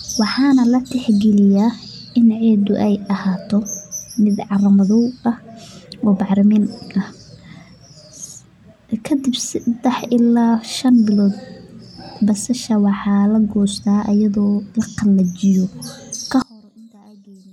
waxana latix galiya in cidu ee ahato mid cara madhow ah oo bacrimin ah kadib sadax ila shan bilod aya basasha waxaa lagista ayadho latujiyo aa geso